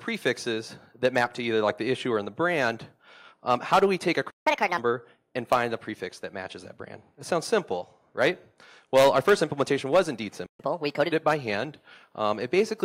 prefixes that map to either like the issuer and the brand, um, how do we take a credit card number and find the prefix that matches that brand? It sounds simple, right? Well, our first implementation was indeed simple. We coded it by hand. Um, it basically